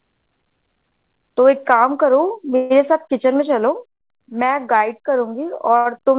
तो एक काम करो मेरे साथ किचन में चलो मैं गाइड करूंगी और तुम